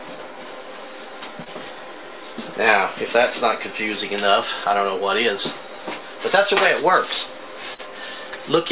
Now, if that's not confusing enough, I don't know what is. But that's the way it works look